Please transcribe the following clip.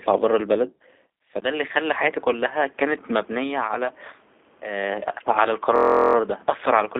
اطلع بره البلد فده اللي خلى حياتي كلها كانت مبنيه على آه على القرار ده اثر على كل حاجه في